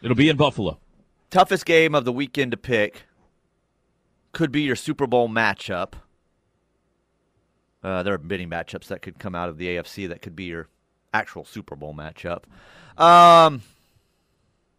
It'll be in Buffalo. Toughest game of the weekend to pick could be your Super Bowl matchup. Uh, there are many matchups that could come out of the AFC that could be your actual Super Bowl matchup. Um,